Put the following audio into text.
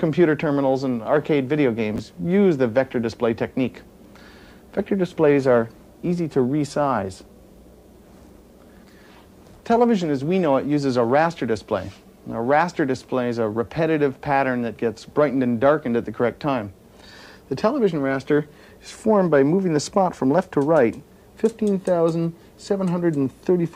computer terminals and arcade video games use the vector display technique. Vector displays are easy to resize. Television as we know it uses a raster display. A raster display is a repetitive pattern that gets brightened and darkened at the correct time. The television raster is formed by moving the spot from left to right 15,734